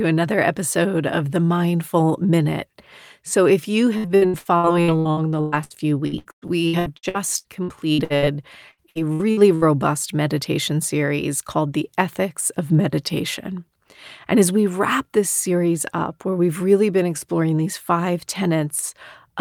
another episode of the Mindful Minute. So, if you have been following along the last few weeks, we have just completed a really robust meditation series called The Ethics of Meditation. And as we wrap this series up, where we've really been exploring these five tenets